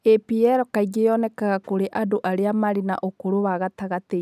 APL kaingĩ yonekaga kũrĩ andũ arĩa marĩ na ũkũru wa gatagatĩ-inĩ.